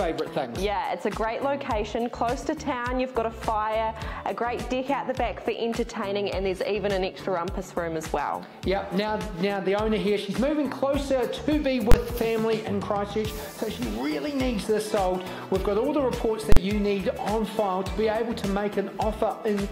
favourite things? Yeah, it's a great location, close to town, you've got a fire, a great deck out the back for entertaining and there's even an extra rumpus room as well. Yep, now, now the owner here, she's moving closer to be with family in Christchurch, so she really needs this sold. We've got all the reports that you need on file to be able to make an offer in